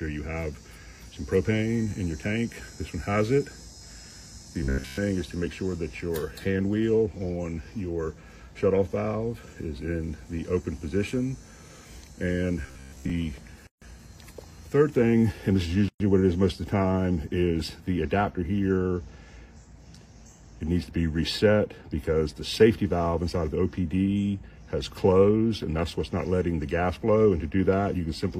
sure you have some propane in your tank. This one has it. The next thing is to make sure that your hand wheel on your shutoff valve is in the open position. And the third thing, and this is usually what it is most of the time, is the adapter here. It needs to be reset because the safety valve inside of the OPD has closed and that's what's not letting the gas flow. And to do that, you can